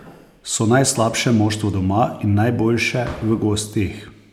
So najslabše moštvo doma in najboljše v gosteh!